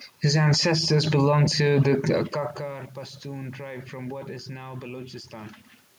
His ancestors belonged to the Kakar Pashtun tribe from what is now Balochistan.